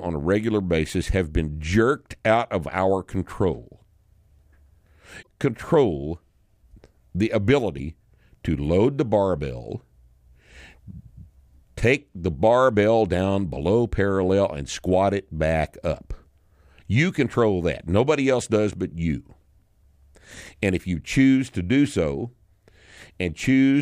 on a regular basis have been jerked out of our control. control the ability to load the barbell, take the barbell down below parallel, and squat it back up. You control that. Nobody else does but you. And if you choose to do so and choose